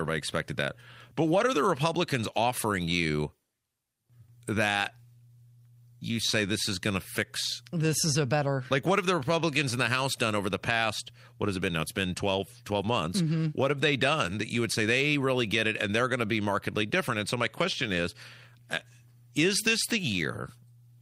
everybody expected that but what are the republicans offering you that you say this is going to fix. This is a better. Like, what have the Republicans in the House done over the past, what has it been now? It's been 12, 12 months. Mm-hmm. What have they done that you would say they really get it and they're going to be markedly different? And so, my question is uh, is this the year?